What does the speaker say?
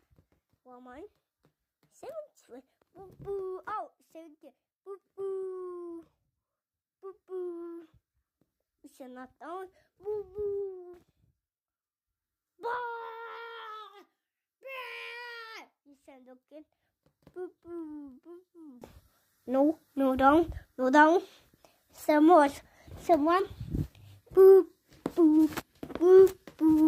One more. Seventeen. Boo boo. Oh, seventeen. Boo boo. Boo boo. We should not down. Boo boo. Bah! Bah! You sound looking. Boo boo. Boo boo. No, no down. No down. Some more someone. Boop, boop, boop, boop,